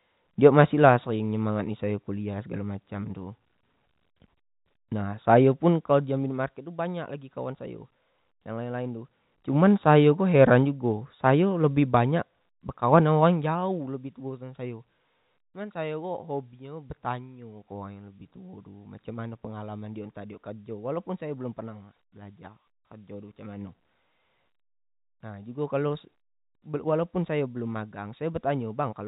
diok masih lah nyemangati ayo kuliah segalo macam tu, sayo pun kalo di jambi night market tu banyak lagi kawan sayo, yang lain-lain tu, namun sayo ko heran jugo, sayo ko banyak bekawan dengan orang jauh leih tuo engan ayo, emang ayo ko hobi nyo bertnayo ko dengan yang lebih tuo tu macam mano pengalaman nyo kerjo, meskipun ayo belum pernah kerjo macam mano, nah jugo meskipun sayo belum magang nah sayo tanyo bang kalo